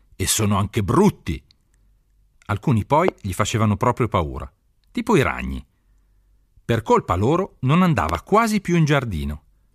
e sono anche brutti. Alcuni poi gli facevano proprio paura, tipo i ragni. Per colpa loro non andava quasi più in giardino